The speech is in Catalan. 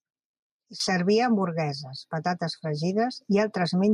Hi servia hamburgueses, patates fregides i altres